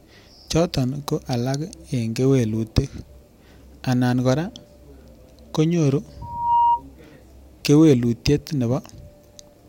choton ko alak en kewelutik anan kora konyoru kewelutiet nebo